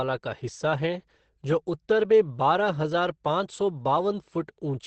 का हिस्सा हैं, जो उत्तर में बारह हजार पाँच सौ बावन फ़ुट ऊँची